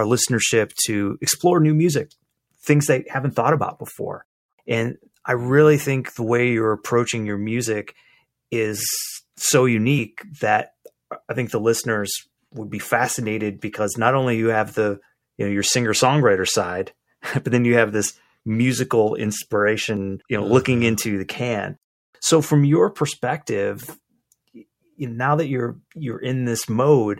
listenership to explore new music, things they haven't thought about before. And I really think the way you're approaching your music is so unique that I think the listeners would be fascinated because not only you have the you know your singer songwriter side, but then you have this musical inspiration, you know, looking mm-hmm. into the khaen. So from your perspective, now that you're you're in this mode,